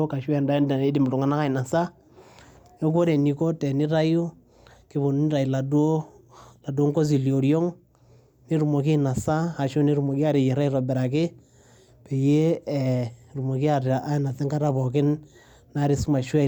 arashu endaa naidimi iltunganak ainosa, neeku ore eniko tenitayu keponu neitayu oladuo ngozi lioriong netumoki ainosa arashu netumoki aa teyierr aitobiraki pee etumoki ainosa enkata pookin naata esumash arashuu